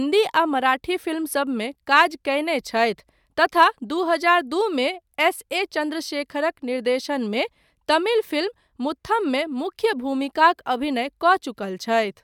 हिन्दी आ मराठी फिल्म सबमे काज कयने छथि तथा दू हजार दू मे एस. ए. चन्द्रशेखरक निर्देशनमे तमिल फिल्म मुथममे मुख्य भूमिकाक अभिनय कऽ चुकल छथि।